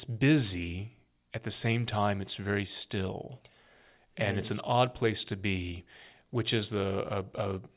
busy. At the same time, it's very still. And mm. it's an odd place to be, which is the, a, a